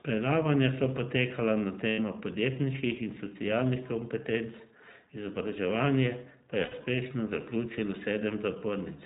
Predavanja so potekala na temo podjetniških in socialnih kompetenc, izobraževanje pa uspešno zaključilo sedem zapornic.